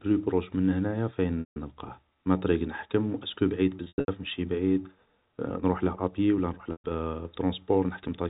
بلو بروش من نهنايا فاين نلقاه ؟ ما طريق نحكم ؟ و اسكو بعيد بزاف ؟ ماشي بعيد ؟ نروحله أبيي و لا نروحله بترونسبور ؟ نحكم